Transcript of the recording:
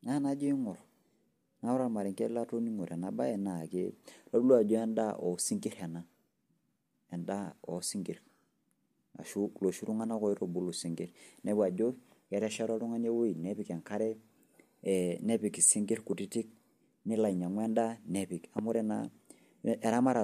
naa najo aing'orr naa ore olmarenge latoning'o tena baye naake idol duo ajo endaa oosinkirr ena. Endaa oosinkirr ashuu loshi tung'anak oitubulu sinkirr. Inepu ajo ketesheta oltung'ani ewuei nepik enkare ee nepik isinkirr kutitik nelo ainyang'u endaa nepik, amu ore enaa eramatare